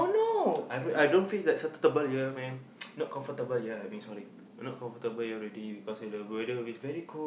don't I don't feel that accpetable here man not comfortable here I mean sorry not comfortable here already because of the weather is very cold